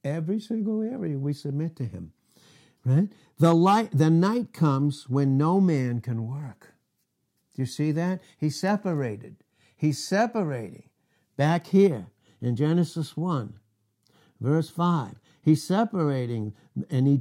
Every single area we submit to Him. Right? The light, the night comes when no man can work. Do you see that? He's separated. He's separating. Back here in Genesis 1, verse 5. He's separating, and he